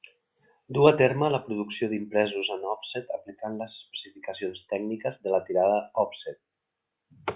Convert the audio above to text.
Duu a terme la producció d'impresos en òfset, aplicant les especificacions tècniques de la tirada òfset.